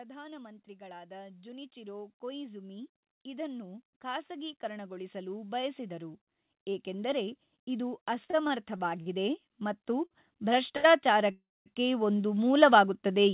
ಪ್ರಧಾನ ಮಂತ್ರಿಗಳಾದ Junichiro Koizumi ಇದನ್ನು ಖಾಸಗೀಕರಣಗೊಳಿಸಲು ಬಯಸಿದರು ಏಕೆಂದರೆ ಇದು ಅಸಮರ್ಥವಾಗಿದೆ ಮತ್ತು ಭ್ರಷ್ಟಾಚಾರಕ್ಕೆ ಒಂದು ಮೂಲವಾಗುತ್ತದೆ ಎಂದು